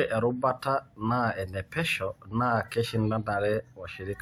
erubata na ene pesho naa keishindanare washirika